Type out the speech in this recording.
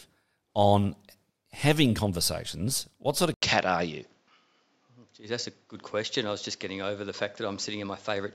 on having conversations, what sort of cat are you? that's a good question. I was just getting over the fact that I'm sitting in my favourite